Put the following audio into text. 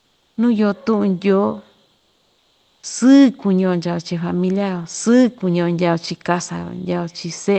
nuu yo tu'un ndyoo sɨɨ kuñi‑yo ndyaa‑yo chi'in familia yo, sɨɨ kuñi‑yo ndyaa‑yo chi kasa‑yo ndyaa‑yo chi